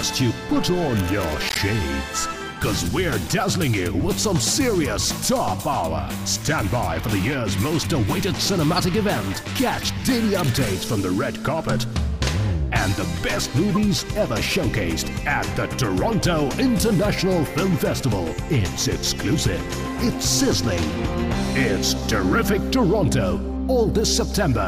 you put on your shades. Cause we're dazzling you with some serious star power. Stand by for the year's most awaited cinematic event. Catch daily updates from the red carpet and the best movies ever showcased at the Toronto International Film Festival. It's exclusive, it's sizzling, it's terrific Toronto, all this September,